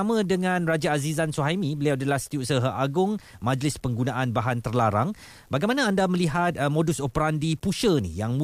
bersama dengan Raja Azizan Suhaimi. Beliau adalah Setiausaha Agung Majlis Penggunaan Bahan Terlarang. Bagaimana anda melihat uh, modus operandi pusher ni yang